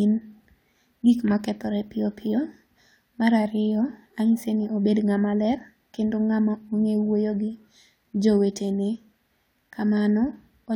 gin gik ma kethore piyo piyo. Mar ariyo, ang'ise ni obedo ng'a ma ler kendo ng'a ma ong'eyo wuoyo gi jo wetene kamano